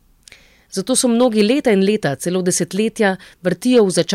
Zato se mnogi leta in leta, celo desetletja vrtijo v